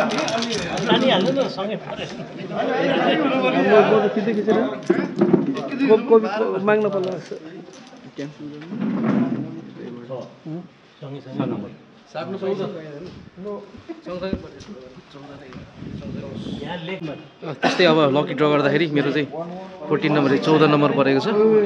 सँगै पर्ला सँगै त्यस्तै अब लकी ड्र गर्दाखेरि मेरो चाहिँ फोर्टिन नम्बर चौध नम्बर परेको छ अब